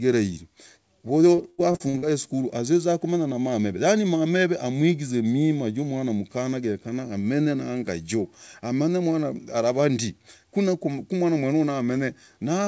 ni rwa afunge musuru. aziza kumenya na mameve amuigize mima ju mwana mukana genya amenye nangajio. Amanye ndi. Ni ave